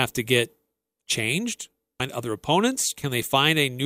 have to get changed? Will find other opponents? Can they find a